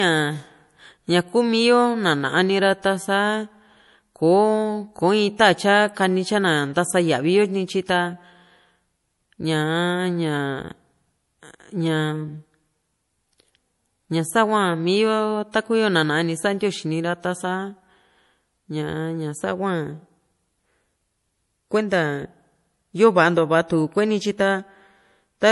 ñakuumi yo na ná´a nira tasa kò´o kò´o in ta tya kanitya na ntasa yaviyo ni tyi ta ñaa ña ña ñasahua mii yo taku yo ná´a ni saa ntioxi nira ta´sa ñaa ña sa hua kuenta ko vantua vaatu koyo nityi ta taru